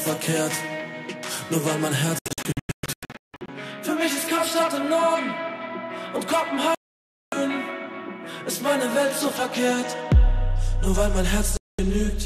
verkehrt, nur weil mein Herz nicht genügt. Für mich ist Kapstadt im Norden und Kopenhagen Süden ist meine Welt so verkehrt, nur weil mein Herz genügt.